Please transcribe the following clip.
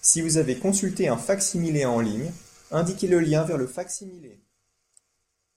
Si vous avez consulté un fac-similé en ligne, indiquez le lien vers le fac-similé.